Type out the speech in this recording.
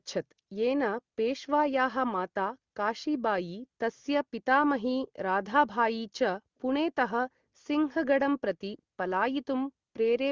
अगच्छत्, येन पेश्वायाः माता काशिबायी, तस्य पितामही राधाबायी च पुणेतः सिन्हगढं प्रति पलायितुं